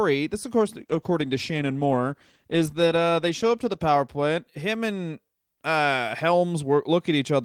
This, of course, according to Shannon Moore, is that uh, they show up to the power plant. Him and uh, Helms look at each